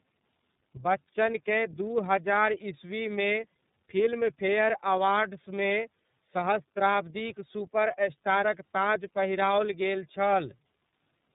बच्चनकेँ दू हजार ई.मे फिल्मफेयर अवार्ड्समे सहस्राब्दीक सुपरस्टारक ताज पहिराओल गेल छल।